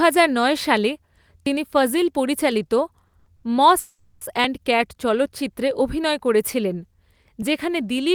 দুহাজার নয় সালে, তিনি ফজিল পরিচালিত মস অ্যান্ড ক্যাট চলচ্চিত্রে অভিনয় করেছিলেন, যেখানে দিলীপ